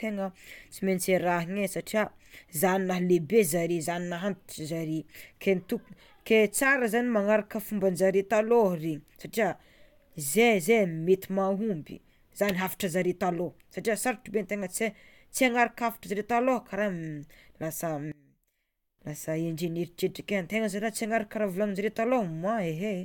tegna tsy maintsy arahina e satria zany nahalebe zare zany nahantitry zare, ke tok- ke tsara zany magnaraka fombanjare taloha regny satria zay zay mety mahomby zany hafatra zare taloha satria sarotra be antegna tsy ha- tsy hagnaraka hafatra zare taloha kara lasa lasa enjehin'ny eritreritry ke antegna zalah tsy hanaraka raha novolaninjare taloha mah ehe e.